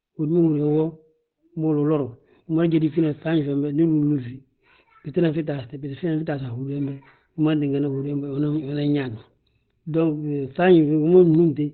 hódi ma húri yaa ho, mbolo uloru. Umada jedi finan fŧafñe fembe ndi bilúluuŧi bittinan fi taaste, bittinan fi taasi a hódi wembe, wi man tíngani hódi wembe winan nñaan. Dong fŧafñi fe wi ma win númte,